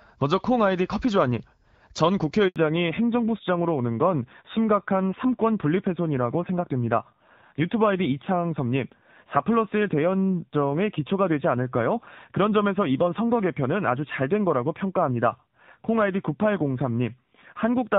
먼저 콩 아이디 커피조아님. 전 국회의장이 행정부 수장으로 오는 건 심각한 삼권 분립훼손이라고 생각됩니다. 유튜브 아이디 이창섭님. 4 플러스 1 대연정의 기초가 되지 않을까요? 그런 점에서 이번 선거 개편은 아주 잘 된 거라고 평가합니다. 콩아이디 9803님. 한국당의